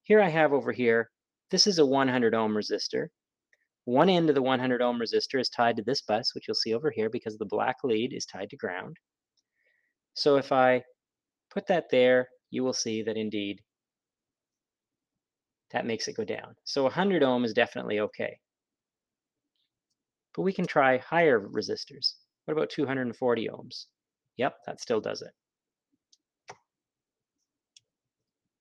here I have over here, this is a 100 ohm resistor. One end of the 100 ohm resistor is tied to this bus, which you'll see over here because the black lead is tied to ground. So if I put that there, you will see that indeed that makes it go down. So 100 ohm is definitely okay. But we can try higher resistors. What about 240 ohms? Yep, that still does it.